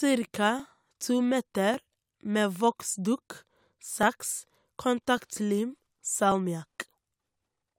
Cirka to meter med voksduk, saks, kontaktlim, salmiakk.